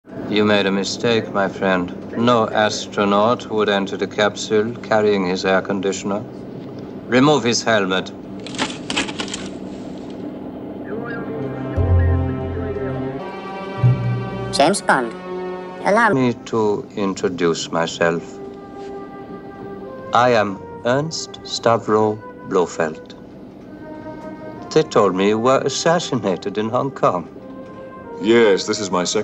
You made a mistake, my friend. No astronaut would enter the capsule carrying his air conditioner. Remove his helmet. James Bond, allow me to introduce myself. I am Ernst Stavro Blofeld. They told me you were assassinated in Hong Kong. Yes, this is my second